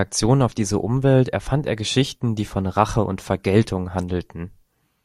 Reaktion auf diese Umwelt erfand er Geschichten, die von Rache und Vergeltung handelten.